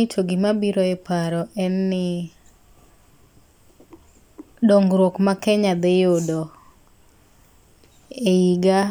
to gimabiro e paro en ni, dongruok maKenya dhiyudo e higa